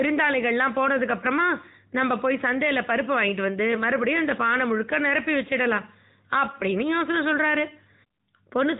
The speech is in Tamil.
விருந்தாளிகள்லாம் போனதுக்கப்புறமா நம்ம போய் சந்தையில் பருப்பு வாங்கிட்டு வந்து மறுபடியும் அந்த பானை முழுக்க நிரப்பி வச்சிடலாம் அப்படின்னு யோசனை சொல்கிறாரு பொண்ணுசாமி